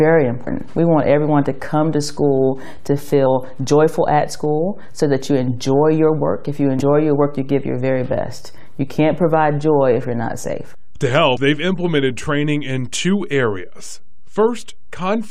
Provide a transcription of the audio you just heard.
very important. We want everyone to come to school to feel joyful at school so that you enjoy your work. If you enjoy your work, you give your very best. You can't provide joy if you're not safe. To help, they've implemented training in two areas. First, conflict